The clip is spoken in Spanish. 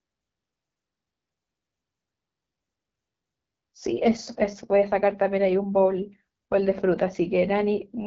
Sí, eso, eso. Voy a sacar también ahí un bowl, bowl de fruta. Así que, Nani,